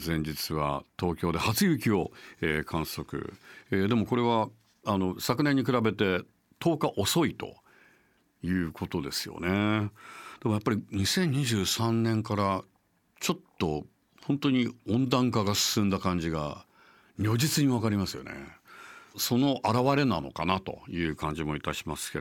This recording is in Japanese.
前日は東京で初雪を、えー、観測、えー、でもこれはあの昨年に比べて10日遅いということですよねでもやっぱり2023年からちょっと本当に温暖化が進んだ感じが如実にわかりますよね。その表れなのかなという感じもいたしますけ